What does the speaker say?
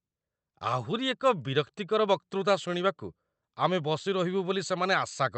ଆହୁରି ଏକ ବିରକ୍ତିକର ବକ୍ତୃତା ଶୁଣିବାକୁ ଆମେ ବସିରହିବୁ ବୋଲି ସେମାନେ ଆଶା